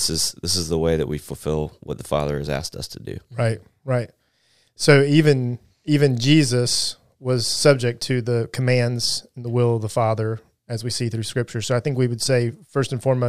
is this is the way that we fulfill what the Father has asked us to do. Right, right. So even even Jesus was subject to the commands and the will of the Father as we see through scripture. So I think we would say first and foremost